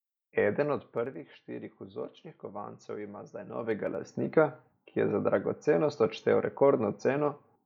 Eden od prvih štirih vzorčnih kovancev ima zdaj novega lastnika, ki je za dragocenost odštel rekordno ceno,